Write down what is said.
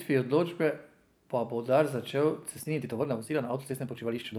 odločbe pa bo Dars začel cestniniti tovorna vozila na avtocestnem počivališču